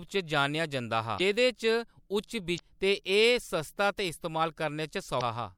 च जानेआ जंदा हा, जेह्‌‌‌दे च उच्च ते एह्‌‌ सस्ता ते इस्तेमाल करने च सौखा हा।